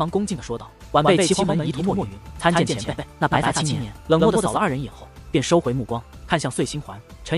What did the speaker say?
忙恭敬地说道：“晚辈祁黄门遗徒墨云，参见前辈。”那白发青年冷漠地扫了二人一眼后。便收回目光，看向碎星环，沉